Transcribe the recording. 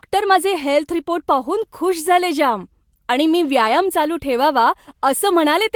doctor माझे health report पाहून खुश झाले जाम आणि मी व्यायाम चालू ठेवावा असं म्हणाले